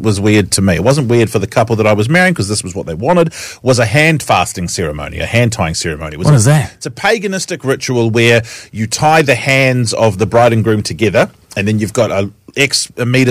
was weird to me. It wasn't weird for the couple that I was marrying because this was what they wanted. Was a hand fasting ceremony, a hand tying ceremony. what is that? it's a paganistic ritual where you tie the hands of the bride and groom together, and then you've got a X meters